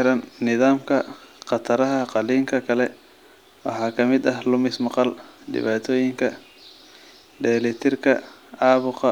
xiran nidaamka, khataraha qalliinka kale waxaa ka mid ah lumis maqal, dhibaatooyinka dheelitirka, caabuqa,